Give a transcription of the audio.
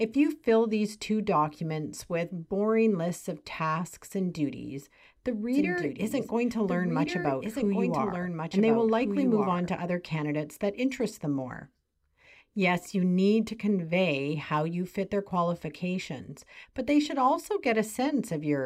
If you fill these two documents with boring lists of tasks and duties, the reader isn't going to learn much about who you are, and they will likely move on to other candidates that interest them more. Yes, you need to convey how you fit their qualifications, but they should also get a sense of your